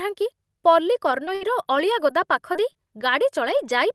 ଢାଙ୍କି ପଲ୍ଲିକର୍ନଇର ଅଳିଆ ଗଦା ପାଖ ଦେଇ ଗାଡ଼ି ଚଳାଇ